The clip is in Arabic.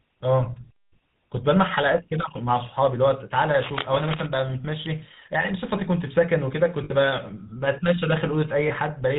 اه كنت بلمح حلقات كده مع صحابي اللي هو تعالى اشوف او انا مثلا بقى متمشي يعني بصفتي كنت في سكن وكده كنت بقى بتمشى داخل اوضه اي حد بلاقي